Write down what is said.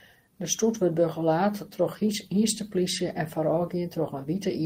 De stoet wurdt begelaat troch hynsteplysje en foarôfgien troch in wite